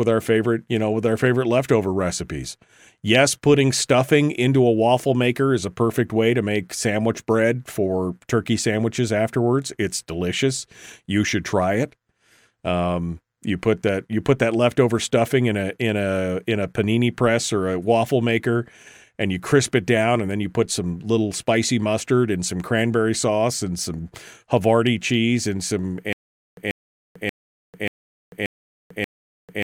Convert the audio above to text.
with our favorite, you know, with our favorite leftover recipes. Yes, putting stuffing into a waffle maker is a perfect way to make sandwich bread for turkey sandwiches afterwards. It's delicious. You should try it. Um, you put that you put that leftover stuffing in a in a in a panini press or a waffle maker and you crisp it down and then you put some little spicy mustard and some cranberry sauce and some Havarti cheese and some and